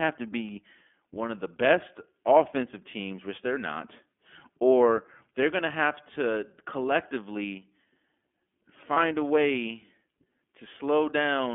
have to be one of the best offensive teams, which they're not, or they're going to have to collectively find a way to slow down